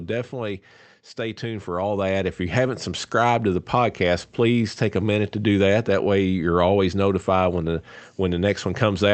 definitely stay tuned for all that. If you haven't subscribed to the podcast, please take a minute to do that. That way, you're always notified when the when the next one comes